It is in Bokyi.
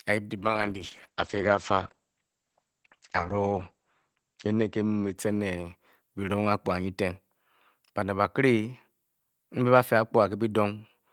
a-yip kanyi, a-ryu. Ene nke be byi|mu byimu byi-roo ng akpuga nyi eten Banet bakiri mbe ba|fe akpuga ke byi dong